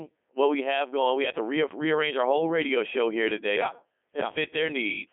what we have going. We have to re- rearrange our whole radio show here today yeah. to yeah. fit their needs.